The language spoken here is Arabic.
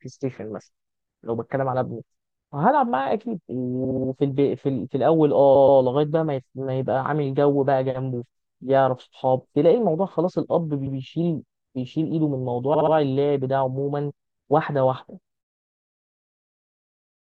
بلاي ستيشن مثلا لو بتكلم على ابني فهلعب معاه اكيد وفي البي... في, ال... في الاول اه لغايه بقى ما, يت... ما يبقى عامل جو بقى جنبه يعرف صحاب تلاقي الموضوع خلاص الاب بيشيل بيشيل ايده من موضوع اللعب ده عموما واحده واحده خلاص أنا ال... ال... آه، هو